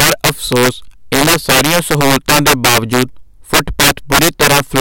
ਪਰ ਅਫਸੋਸ, ਇਹਨਾਂ ਸਾਰੀਆਂ ਸਹੂਲਤਾਂ ਦੇ ਬਾਵਜੂਦ ਫੁੱਟਪਾਥ ਬੁਰੀ ਤਰ੍ਹਾਂ